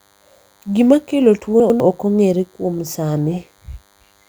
gima kelo tuo no ok ong'ere kuom sani